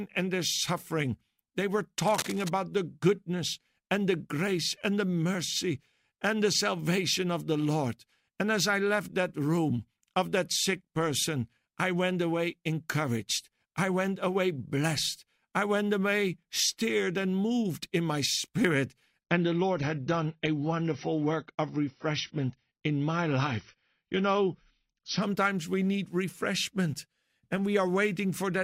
and their suffering, they were talking about the goodness and the grace and the mercy and the salvation of the Lord. And as I left that room of that sick person, I went away encouraged. I went away blessed. I went away stirred and moved in my spirit. And the Lord had done a wonderful work of refreshment in my life. You know, sometimes we need refreshment and we are waiting for that